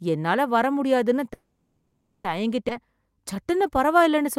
என்னால வர முடியாதுன்னு தயங்கிட்டே சட்டுன்னு பரவாயில்லைன்னு